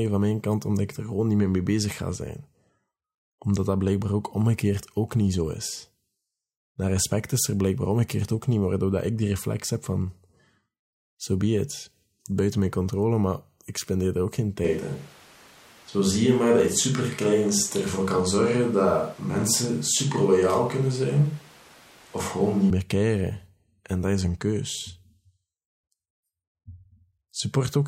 van mijn kant, omdat ik er gewoon niet meer mee bezig ga zijn. Omdat dat blijkbaar ook omgekeerd ook niet zo is. Naar respect is er blijkbaar omgekeerd ook niet, waardoor dat ik die reflex heb van... zo be it. Buiten mijn controle, maar ik spendeer er ook geen tijd in. Zo zie je maar dat iets superkleins ervoor kan zorgen dat mensen super loyaal kunnen zijn of gewoon niet meer keren. En dat is een keus. Support ook